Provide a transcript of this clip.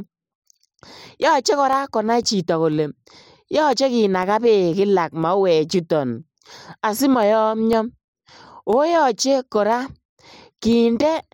yoche konai chito koraa kole yoche kinakaa beek ii kilak mauechuton asimoyomio, oo yoche koraa kinde